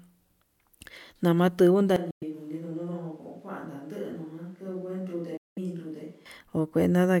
namateunu ndani uni ndono'o oko kuanta tenuu ján kuen diute milte okuenta